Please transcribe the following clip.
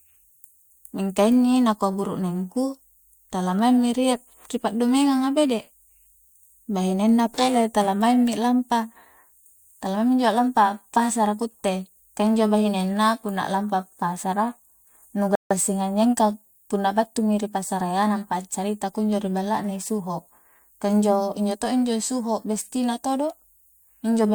Mingka inni nakua burukneng ku tala maing mi rie ri pa'domengang a bede' bahinenna pole tala maing mi lampa, talaa maing minjo a'lampa appasara ku utte ka injo bahinenna punna a'lampa pasara nu gassing a nyengka punna battu mi ri pasarayya nampa a'carita kunjo ri balla na i suho ka injo-injo to' injo suho besti na todo injo